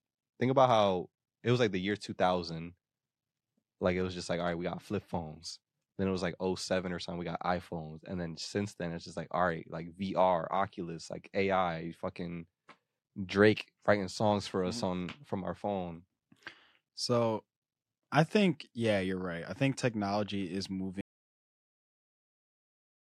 think about how it was like the year 2000, like it was just like, all right, we got flip phones. Then it was like 07 or something, we got iPhones. And then since then, it's just like, all right, like VR, Oculus, like AI, fucking Drake writing songs for us mm-hmm. on from our phone. So I think, yeah, you're right. I think technology is moving